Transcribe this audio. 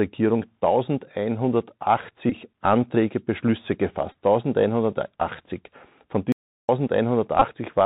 1180 Anträge, Beschlüsse gefasst. 1180. Von diesen 1180